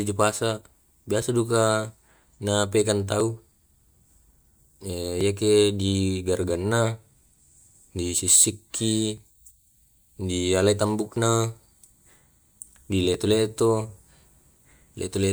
ji pasa biasa tu dipegang tau. iya edi garuganna di sissiki. Dialai tambukna dileto-leto,